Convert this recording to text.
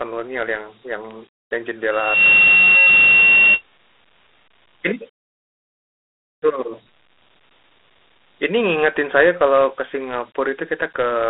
kolonial yang yang yang jendela atasnya itu. Ini betul. Ini ngingetin saya kalau ke Singapura itu kita ke